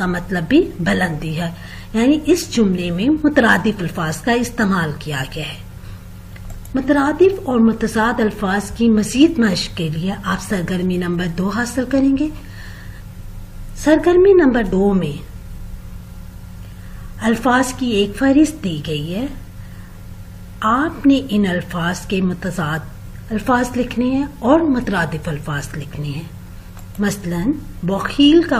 का मतलब भी बुलंदी है यानी इस जुमले में मुतरादिफ अल्फाज का इस्तेमाल किया गया है मतरदफ और मतजाद अल्फाज की मजीद मश के लिए आप सरगर्मी नंबर दो हासिल करेंगे सरगर्मी नंबर दो में अल्फाज की एक फहरिस्त दी गई है आपने इन अल्फाज के मतजाद अल्फाज लिखने हैं और मतरादिफ अल्फाज लिखने हैं मसलन बखील का